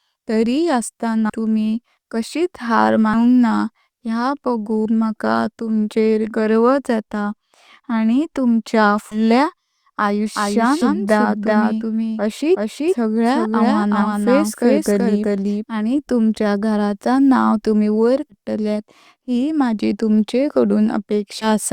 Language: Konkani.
तरीय आास्ताना तुमी काशीट हार मानुंक ना ह्या बगून मका तुमचेर गर्व जाता आनी तुमच्या फुडल्या आयुष्यान सुद्धा तुमी आाशीत सगळ्या आव्हानांक फेस करताली आनी तुमच्या घराचा नाव तुमी वैर कडतल्यात ह्यीय माझी तुमचे कडसून अपेक्षा